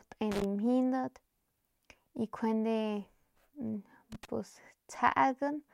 y limjinat y njuande pus tsjaadgan